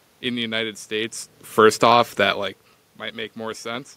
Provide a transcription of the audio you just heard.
in the United States first off that like might make more sense?